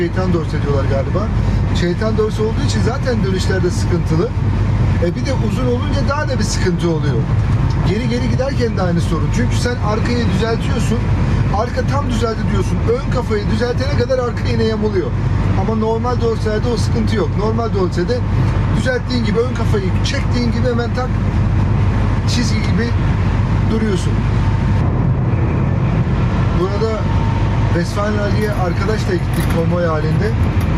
şeytan dorse diyorlar galiba. Şeytan dorse olduğu için zaten dönüşlerde sıkıntılı. E bir de uzun olunca daha da bir sıkıntı oluyor. Geri geri giderken de aynı sorun. Çünkü sen arkayı düzeltiyorsun. Arka tam düzeldi diyorsun. Ön kafayı düzeltene kadar arka yine yamuluyor. Ama normal dorseyde o sıkıntı yok. Normal dorseyde düzelttiğin gibi ön kafayı çektiğin gibi hemen tak çizgi gibi duruyorsun. Burada Vesfalyalı'ya arkadaşla gittik konvoy halinde.